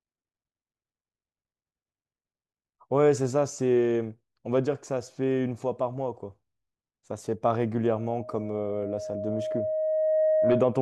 Ouais, c'est ça, c'est... On va dire que ça se fait une fois par mois, quoi. Ça se fait pas régulièrement comme euh, la salle de muscu. Mais dans ton